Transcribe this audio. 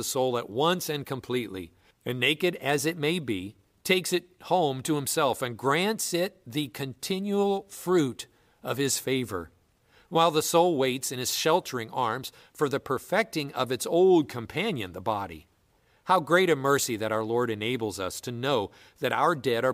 soul at once and completely, and naked as it may be, takes it home to Himself and grants it the continual fruit of His favor, while the soul waits in His sheltering arms for the perfecting of its old companion, the body. How great a mercy that our Lord enables us to know that our dead are